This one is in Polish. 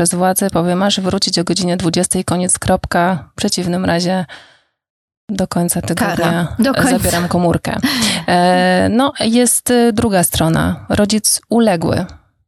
władzę, powie, masz wrócić o godzinie 20, koniec, kropka. W przeciwnym razie do końca tygodnia do końca. zabieram komórkę. E, no, jest e, druga strona. Rodzic uległy.